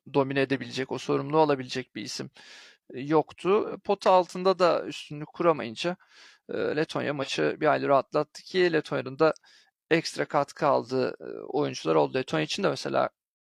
domine edebilecek, o sorumlu olabilecek bir isim e, yoktu. E, pota altında da üstünlük kuramayınca e, Letonya maçı bir ayrı rahatlattı ki Letonya'nın da ekstra katkı aldığı oyuncular oldu. Letonya için de mesela